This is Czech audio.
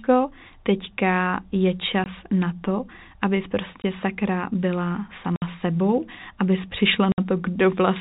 teďka je čas na to, abys prostě sakra byla sama sebou, abys přišla na to, kdo vlastně